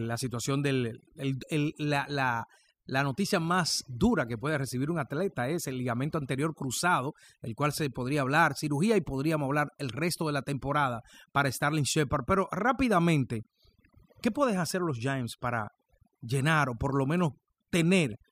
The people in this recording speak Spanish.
la situación del la, la noticia más dura que puede recibir un atleta es el ligamento anterior cruzado, el cual se podría hablar cirugía y podríamos hablar el resto de la temporada para Starling Shepard. Pero rápidamente, ¿qué puedes hacer los Giants para llenar o por lo menos tener